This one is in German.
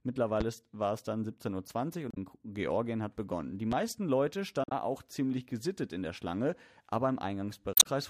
Mittlerweile war es dann 17.20 Uhr und gegen Georgien hat begonnen. Die meisten Leute standen da auch ziemlich gesittet in der Schlange, aber im Eingangsbereich, Umkreis